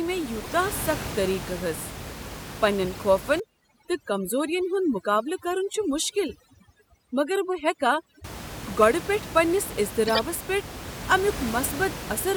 مےٚ یوتاہ سخت طریقہٕ ہٕس۔ پننین خوفن تہٕ کمزورین ہند مقابلہٕ کرن چھ مشکل، مگر بہٕ ہیکا گۄڈٕ پیٹھٕ پننس اضطرابس پیٹھ امیک مثبت اثر